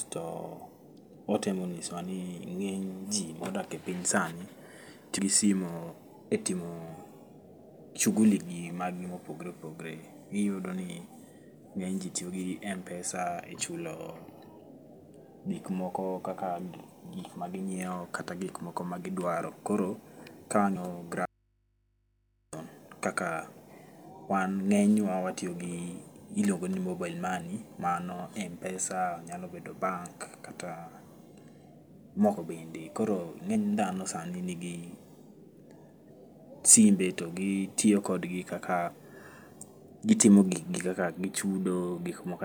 to otemo nyisowa ni ngeny jii modake piny sani otiyo gi simu e timo shughuli gi mag gi mopogore opogore .Iyudo ni ngeny jii tiyo gi Mpesa e chulo gik moko ma ginyiew kata gik moko magidwaro. Koro kangiyo gragh kaka wan, ngenywa watiyo gi iluongo ni mobile money mano Mpesa, nyalo bedo bank kata moko bende. Koro ngeny dhano sani nigi simbe to gitiyo kodgi kaka, gitimo gikgi kaka gichudo, gik moko